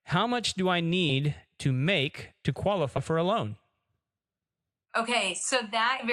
How much do I need to make to qualify for a loan? Okay, so that